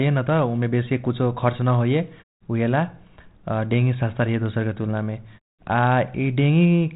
न त उमे बेसी कुछो खर्च न होइये उइहेला देंगी सस्ता रहैये दोसरके तुल्नामे । आ इ देंगी